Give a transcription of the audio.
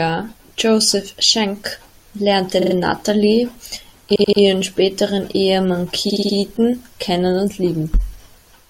Joseph Schenck lernte Natalie ihren späteren Ehemann Keaton kennen und lieben.